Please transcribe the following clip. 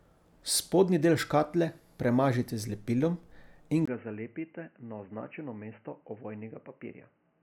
Spodnji del škatle premažite z lepilom in ga zalepite na označeno mesto ovojnega papirja.